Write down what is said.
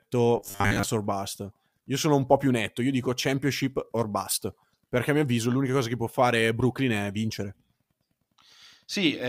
detto Finals or Bust. Io sono un po' più netto, io dico Championship or Bust, perché a mio avviso l'unica cosa che può fare Brooklyn è vincere. Sì,